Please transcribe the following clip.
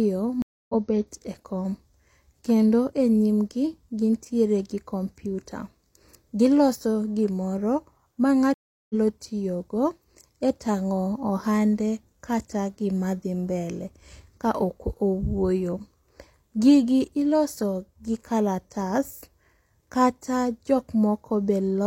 obet e kom. Kendo e nyim gi gintiere gi kompyuta. Giloso gimoro ma ng'ato nyalo tiyogo e tang'o ohande kata gima dhi mbele ka ok owuoyo. Gigi iloso gi kalatas kata jok moko be